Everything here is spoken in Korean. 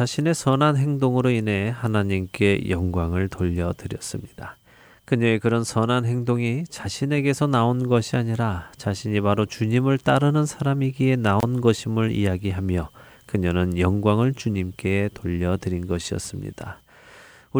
자신의 선한 행동으로 인해 하나님께 영광을 돌려드렸습니다. 그녀의 그런 선한 행동이 자신에게서 나온 것이 아니라 자신이 바로 주님을 따르는 사람이기에 나온 것임을 이야기하며 그녀는 영광을 주님께 돌려드린 것이었습니다. 우리